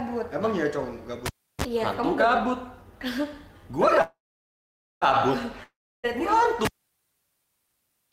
gabut. Emang ya cong gabut Iya. Hantu kamu gabut. gabut. gua gabut. Berarti gua hantu